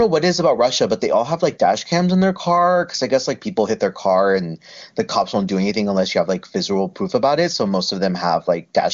know what it is about Russia, but they all have like dash cams in their car because I guess like people hit their car and the cops won't do anything unless you have like visual proof about it. So most of them have like dash